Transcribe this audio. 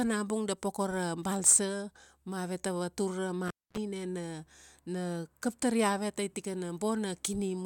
pakana bung da poko ra balsa, ma veta vatur ra mani nena, na kap tar iavet tai tikana bona kini